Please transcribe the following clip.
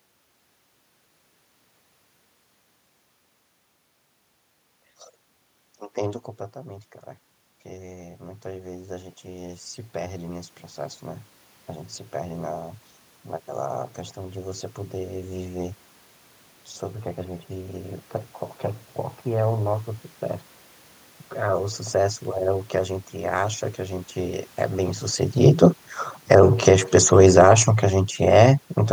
Entendo completamente, cara. Porque muitas vezes a gente se perde nesse processo, né? A gente se perde na, naquela questão de você poder viver sobre o que é que a gente. Qual que é, qual que é o nosso sucesso? Ah, o sucesso é o que a gente acha que a gente é bem-sucedido, é o que as pessoas acham que a gente é. Então,